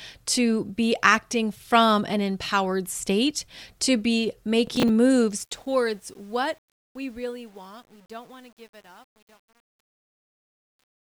to be acting from an empowered state, to be making moves towards what we really want. We don't want to give it up. We don't want to compromise. And